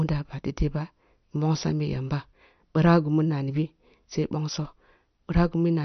muda ba da dai ba nbongsam bi yambo ъira ghimon na ni bi sai bongso ъira ghimun na